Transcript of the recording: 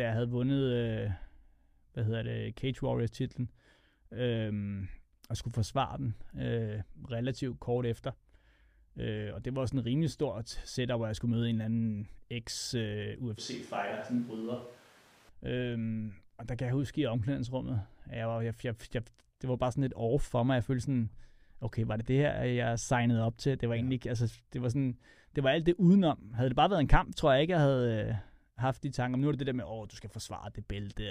jeg havde vundet, øh, hvad hedder det, Cage Warriors-titlen, øh, og skulle forsvare den øh, relativt kort efter. Øh, og det var sådan en rimelig stort setup, hvor jeg skulle møde en eller anden ex-UFC-fighter, øh, sådan en bryder. Øh, og der kan jeg huske i omklædningsrummet, at jeg var, jeg, jeg, jeg, det var bare sådan lidt off for mig. Jeg følte sådan, okay, var det det her, jeg signede op til? Det var egentlig ikke, altså, det var sådan, det var alt det udenom. Havde det bare været en kamp, tror jeg ikke, jeg havde øh, haft de tanker. Men nu er det det der med, åh, du skal forsvare det bælte,